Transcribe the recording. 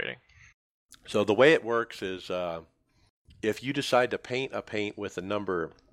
So the way it works is uh, if you decide to paint a paint with a number